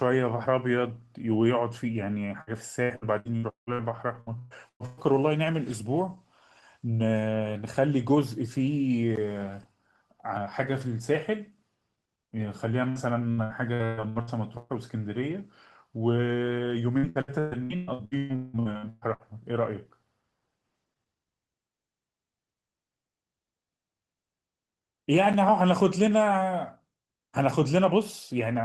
شويه بحر ابيض ويقعد فيه يعني حاجه في الساحل وبعدين يروح طالع بحر احمر فبفكر والله نعمل اسبوع ن... نخلي جزء فيه ع- حاجه في الساحل يعني خليها مثلا حاجة مرسى مطروح واسكندرية ويومين ثلاثة تانيين نقضيهم آه، بحر أحمر إيه رأيك؟ يعني أهو هناخد لنا هناخد لنا بص يعني